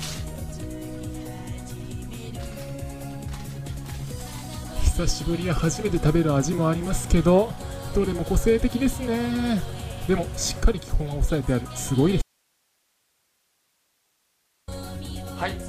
久しぶりは初めて食べる味もありますけどどれも個性的ですねでもしっかり基本は抑えてあるすごいではい